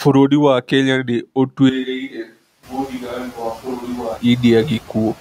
Bũrũri wa Kenya nĩ ũtuĩrĩire mũthigani wa bũrũri wa India gĩkuũ